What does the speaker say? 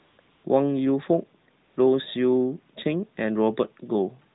Wong Yoon Wah Low Swee Chen and Robert Goh